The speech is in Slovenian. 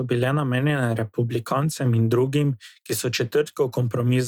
bile namenjene republikancem in drugim, ki so četrtkov kompromis